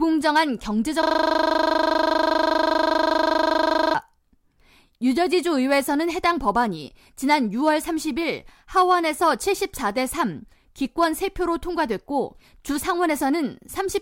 불공정한 경제적 유저지주 의회에서는 해당 법안이 지난 6월 30일 하원에서 74대 3, 기권 3표로 통과됐고 주 상원에서는